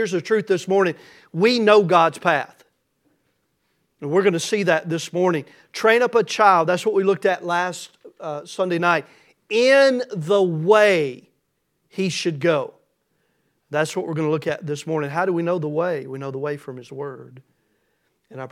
here's the truth this morning we know God's path. And we're going to see that this morning. Train up a child, that's what we looked at last uh, Sunday night, in the way he should go. That's what we're going to look at this morning. How do we know the way? We know the way from his word. And I